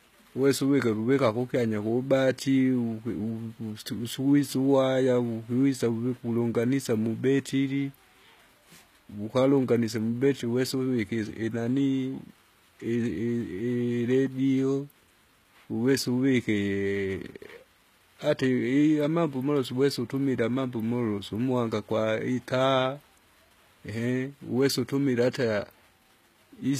Uwesa uvike luvika kukyanyanya kubatiuku uvuwustu visuwise uwaya wukwisa wukikulunganisa mubetiri, wukalunga nise mubetiri uwesa uvike isi inanii ijiiji iredi. Uwese uvike, ata i- amambo molosu uwese utumila amambo molosu umwanga kwa itaa, uwese utumile ata,